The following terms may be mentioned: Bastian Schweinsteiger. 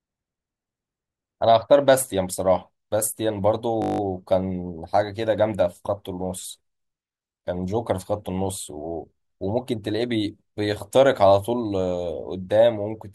أنا هختار باستيان بصراحة باستيان برضو كان حاجة كده جامدة في خط النص كان جوكر في خط النص و... وممكن تلاقيه بي... بيخترق على طول آه، قدام وممكن